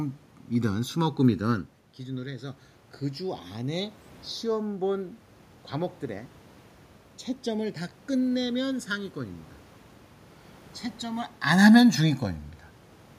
목금이든 수목금이든 기준으로 해서 그 주 안에 시험 본 과목들의 채점을 다 끝내면 상위권입니다. 채점을 안 하면 중위권입니다.